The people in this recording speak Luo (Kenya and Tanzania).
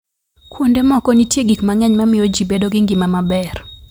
Kuonde moko, nitie gik mang'eny mamiyo ji bedo gi ngima maber.